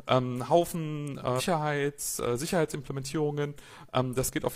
ähm, Haufen äh, Sicherheits, äh, Sicherheitsimplementierungen. Ähm, das geht auf